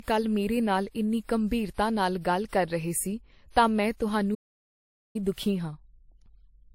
ਕੱਲ੍ਹ ਮੇਰੇ ਨਾਲ ਇੰਨੀ ਗੰਭੀਰਤਾ ਨਾਲ ਗੱਲ ਕਰ ਰਹੇ ਸੀ ਤਾਂ ਮੈਂ ਤੁਹਾਨੂੰ ਦੁਖੀ ਹਾਂ